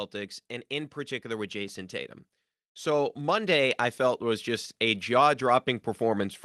Celtics and in particular with Jayson Tatum. So Monday, I felt was just a jaw dropping performance